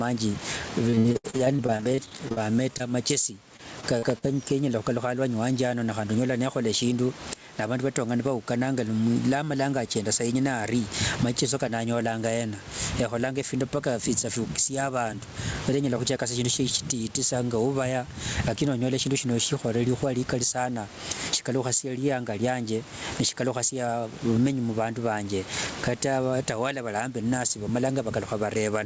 mbalimbambali yani vametanga amachesi, kenyala khukalukha aluanyi wanje ano nehandi onyola nikhola shindu vandu vatonga nivaukananga luamalanga achendasa yengene ari, macheso kano anyolanga yena? Ekholanga phindu mpaka fitha fiukusia avandu. Khuelenya khuanza shindu ngauvaya lakini onyola shindu shino shikholere shindu shikali sana shikalukhasia liyanga liange. Nishikalukhasia mumenye vwa vandu vange. Kata vatawala vali ambi inasi vamalanga vakalukhana varevana.